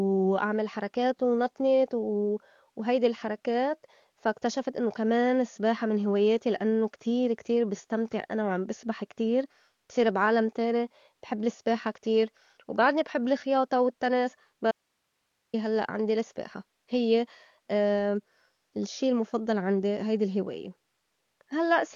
وأعمل حركات ونطنط وهيدي الحركات فا اكتشفت إنّو كمان السباحة من هوايتي لأنّو كتير كتير بستمتع أنا وعم بسبح كتير. بصير بعالم تاني بحب السباحة كتير، وبعدني بحب الخياطة والتّنس بس هلّأ عندي السباحة هيّ الشّي المفضّل عندي هيدي الهواية هلّأ